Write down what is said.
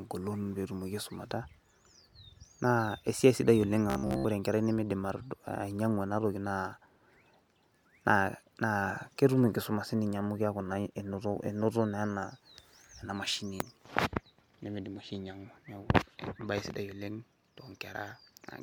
engolon pee etumoki aisumata. naa esiai sidai oleng amu ore enkerai nemeidim ainyiangu ena toki naa ketum enkisuma amu enoto ena mashini nimidim oshi ainyiang'u. neeku ebae sidai oleng.